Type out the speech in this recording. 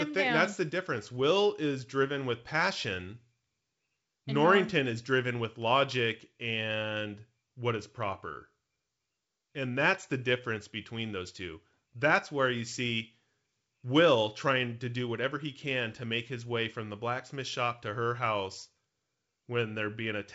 thing. Down. That's the difference. Will is driven with passion. And Norrington is driven with logic and what is proper. And that's the difference between those two that's where you see Will trying to do whatever he can to make his way from the blacksmith shop to her house when they're being